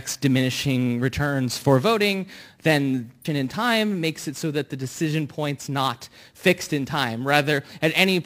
diminishing returns for voting, then in time makes it so that the decision point's not fixed in time. Rather, at any